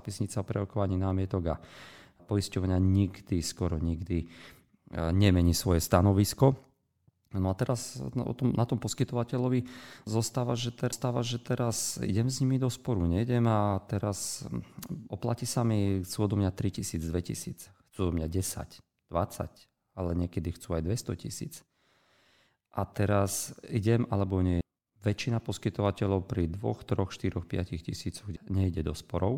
zápisnica pre rokovanie námietok a poisťovňa nikdy, skoro nikdy e, nemení svoje stanovisko. No a teraz na no, tom, na tom poskytovateľovi zostáva, že teraz idem s nimi do sporu, nejdem a teraz oplatí sa mi, chcú odo mňa 3000, 2000, chcú odo mňa 10, 20, ale niekedy chcú aj 200 tisíc. A teraz idem alebo nejdem. Väčšina poskytovateľov pri 2, 3, 4, 5 tisícoch nejde do sporov,